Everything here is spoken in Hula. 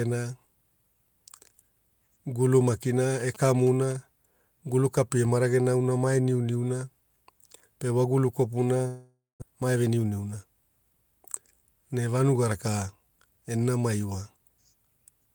gulu makina ekamuna, gulu kapi emaragena auna mae niuniuna, pe wa gulu kwapuna mae niuniuna ne vanuga raka ene nama iwa.